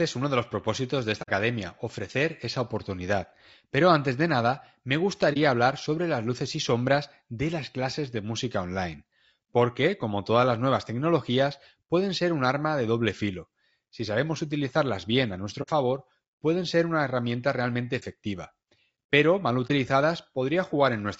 es uno de los propósitos de esta academia, ofrecer esa oportunidad. Pero antes de nada, me gustaría hablar sobre las luces y sombras de las clases de música online, porque, como todas las nuevas tecnologías, pueden ser un arma de doble filo si sabemos utilizarlas bien a nuestro favor, pueden ser una herramienta realmente efectiva, pero mal utilizadas podría jugar en nuestra